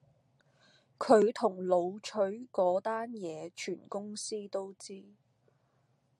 佢同老徐嗰單野全公司都知